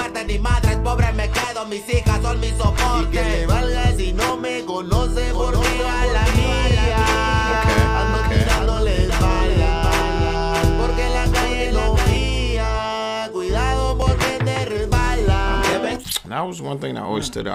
fuerte, Mi madre es pobre, me quedo, mis hijas son mi soporte. And that was one thing that always stood